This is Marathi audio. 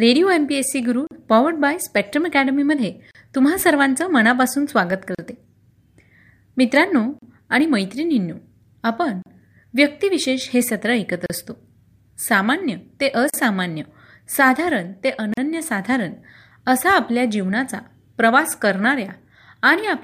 radio M P S C Guru powered by Spectrum अकॅडमीमध्ये तुम्हा सर्वांचं मनापासून स्वागत करते मित्रांनो आणि मैत्रिणींनो आपण व्यक्तिविशेष हे सत्र ऐकत असतो सामान्य ते असामान्य साधारण ते अनन्यसाधारण असा आपल्या जीवनाचा प्रवास करणाऱ्या आणि आपल्या